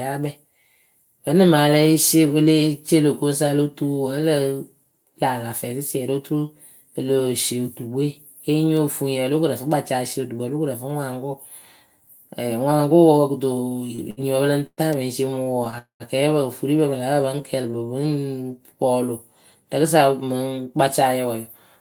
yáa kpɛŋ. Vǝ́nɨŋ mɨ a lae sie e le ce lö koŋwɨsa o lo tu wǝ́ ǝ lǝǝ laa lä fɛɛ sɨsiɛrɩ oturu e leh sie wɨtukpɨwe. Ée nyiŋ ofuŋyǝ o lóo koru ǝfɨ kpacaa esie wɨtukpǝ o lóo koru ǝfɨ ŋwaŋkʊʊ. ŋwaŋkʊwɔ kɨto enyipǝ pɨ lɨŋ taa pɨ ŋ sie mɨ wʊ wɔɔ, akɛɛpǝ, ofuripǝ pɨ lǝ́ǝ pǝ pɨ ŋ kɛɛlɩ kpɨ pɨ ŋ pɔɔlʊ rɨkɨsa mɨŋ kpacayǝ wǝɛ,